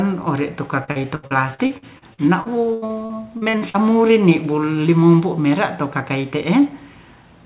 ore tu'kakaito pelastik na'wu mensawurini bulimumpumerak tokakaite'e